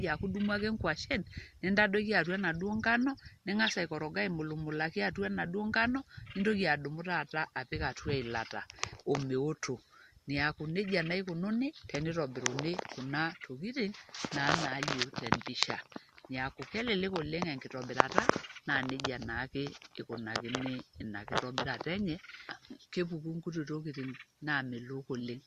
aaku idumu ake nkwashen nintadoiki atua enaduo ng'ano, ning'asa aikoroga aimulmulaki atua enaduo ngano, nintoki adumu taata apik atua eilata o meoto. Neeku neija naa ikununi tenitobiruni kuna tokitin naa nalio te mpisha. Neeku kelelek oleng' enkitobirata naa neija naake ikunakini ina kitobirata enye, kepuku nkuti tokitin naamelok oleng'